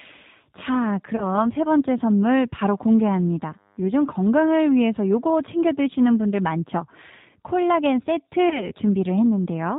자, 그럼 세 번째 선물 바로 공개합니다. 요즘 건강을 위해서 요거 챙겨 드시는 분들 많죠. 콜라겐 세트 준비를 했는데요.